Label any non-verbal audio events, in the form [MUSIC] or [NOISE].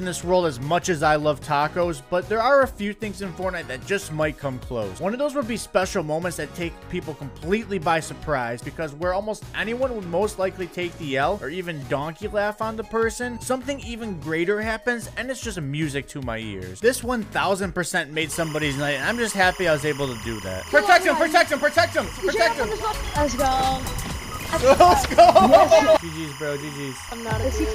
in this world as much as I love tacos, but there are a few things in Fortnite that just might come close. One of those would be special moments that take people completely by surprise because where almost anyone would most likely take the L or even donkey laugh on the person, something even greater happens and it's just music to my ears. This 1000% made somebody's night and I'm just happy I was able to do that. Protect him, protect him, protect him, protect him! Let's go. Let's go! GG's, [LAUGHS] bro. GG's. I'm not a dude.